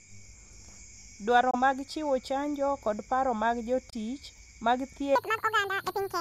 Dwaro mag Chiwo Chanjo kod Paro mag Jotich mag Thieth mag Oganda e piny